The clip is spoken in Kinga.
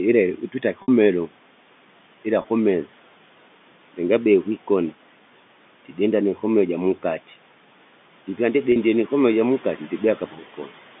ilele itwita komelo ila komelo, ndingabie ukwigona ndidinda nikomio ijamunkati, ndipya ndidindie nikomeo jamunkati ndibya akapakukona.